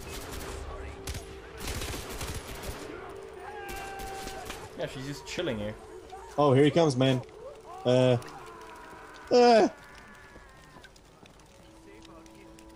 Yeah, she's just chilling here. Oh, here he comes, man. Uh... Uh...